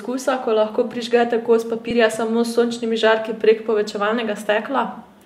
poskusa, ko lahko prižgete kos papirja samo s sončnimi žarki prek povečevalnega stekla?